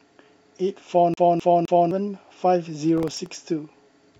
eight four seven five zero six two